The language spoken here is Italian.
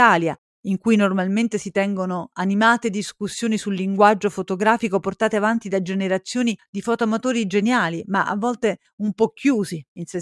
l'Italia, in cui normalmente si tengono animate discussioni sul linguaggio fotografico portate avanti da generazioni di fotoamatori geniali, ma a volte un po' chiusi in se